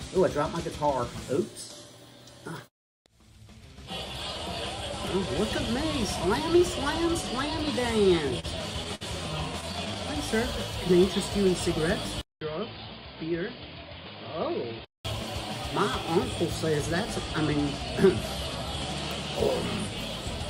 Ooh, I dropped my guitar, oops. Ah. Oh, look at me, slammy, slam, slammy dance. Hi, sir, can I interest you in cigarettes, drugs, beer? Oh, my uncle says that's, I mean, um,